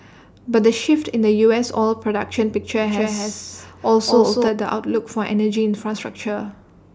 but the shift in the U S oil production picture has also altered the outlook for energy infrastructure